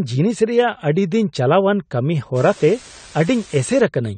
ᱡᱤᱱᱤᱥ ᱨᱮᱭᱟᱜ ᱟᱹᱰᱤ ᱫᱤᱱ ᱪᱟᱞᱟᱣᱟᱱ ᱠᱟᱹᱢᱤ ᱦᱚᱨᱟᱛᱮ ᱟᱹᱰᱤ ᱮᱥᱮᱨ ᱟᱠᱟᱱᱟ.ᱧ ᱾